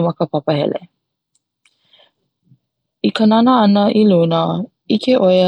ma ka papa hele, i ka nana ana i luna ʻike ʻoia